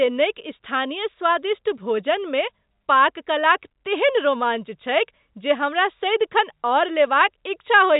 चेन्नईक स्थानीय स्वादिष्ट भोजनमे पाककलाक तेहन रोमांच छैक जे हमरा सदिखन आओर लेबाक इच्छा होइत